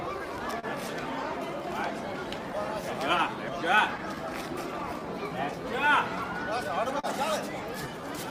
来，来，来，让小孩都不想下来了。